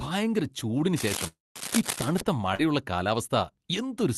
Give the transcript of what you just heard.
ഭയങ്കര ചൂടിനു ശേഷം, ഈ തണുത്ത മഴയുള്ള കാലാവസ്ഥ എന്തൊരു